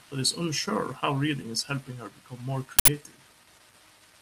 but is unsure how reading is helping her become more creative.